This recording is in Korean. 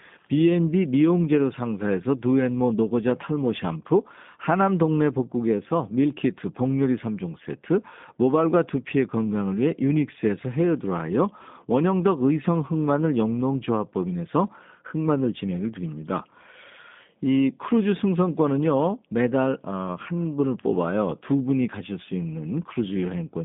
B&B 미용재료 상사에서 두앤모 노고자 탈모 샴푸, 하남 동네 복국에서 밀키트, 복요리 3종 세트, 모발과 두피의 건강을 위해 유닉스에서 헤어드라이어, 원형덕 의성 흑마늘 영농조합법인에서 흑마늘 진행을 드립니다. 이 크루즈 승선권은요, 매달 아, 한 분을 뽑아요. 두 분이 가실 수 있는 크루즈 여행권입니다.